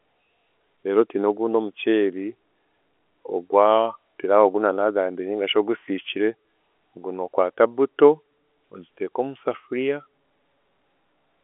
Reero twine ogundi omuceeri ogwa pillawo ogunanagambire ningashi ogusiikire, ogu nookwata buto, egiteeka omu safuriya